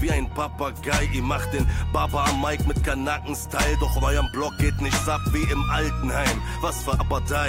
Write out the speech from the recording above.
wie ein Papagei. Ihr macht den Baba am Mike mit Kanaken-Style. Doch in eurem Block geht nichts ab wie im Altenheim. Was für Apartheid.